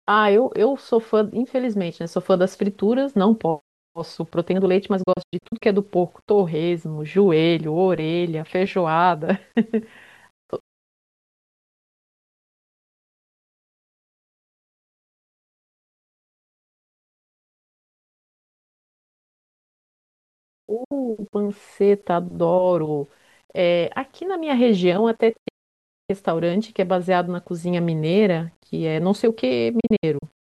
Ah, eu, eu sou fã, infelizmente, né? Sou fã das frituras, não po- posso proteína do leite, mas gosto de tudo que é do porco, torresmo, joelho, orelha, feijoada. Uh, panceta, adoro. É, aqui na minha região até restaurante que é baseado na cozinha mineira, que é não sei o que mineiro.